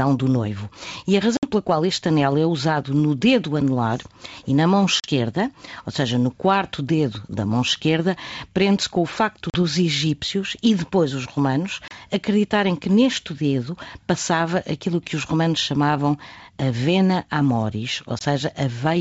não do noivo. E a razão pela qual este anel é usado no dedo anelar e na mão esquerda, ou seja, no quarto dedo da mão esquerda, prende-se com o facto dos egípcios e depois os romanos acreditarem que neste dedo passava aquilo que os romanos chamavam a vena amoris, ou seja, a veia